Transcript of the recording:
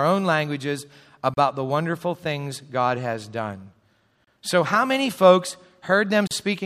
own languages about the wonderful things God has done. So, how many folks heard them speaking